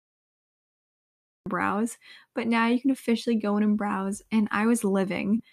browse. But now you can officially go in and browse. And I was living.